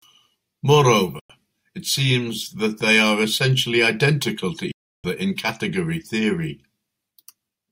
Moreover, it seems that they are essentially identical to other in category theory.